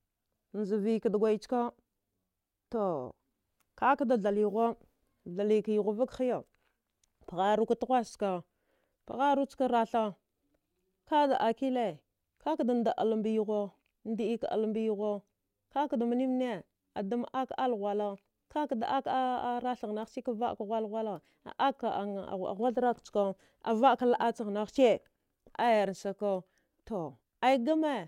njivika dugwayaca to ka ka da thal yuhuwa, thla ka yuhuwa viga hiya paharu ka twaza caka, paharu ca ratha ka dakila, nda bla ma yuhuwa ka ka mni mne dama aka alla aratha whala ka ka ghwalla, hwalla, hwathra ci avika labca naya ci ayaragskga to gma